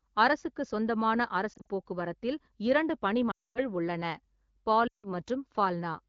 அரசுக்குச் சொந்தமான அரசுப் போக்குவரத்தில் இரண்டு பணிமனைகள் உள்ளன: பாலி மற்றும் ஃபால்னா.